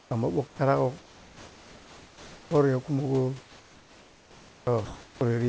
amma ɓokkaregon pərə ya khumogo to khuriya